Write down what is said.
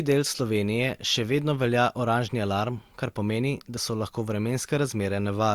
del Slovenije še vedno velja oranžni alarm, kar pomeni, da so lahko vremenske razmere nevarne.